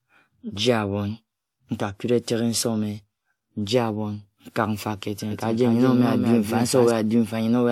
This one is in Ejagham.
nji-abhon. nka kuri etek nse-ome. nji abhon nkak mfa ka jen nnyen ome adu mfa, nse owe adu mfa. nnyen owe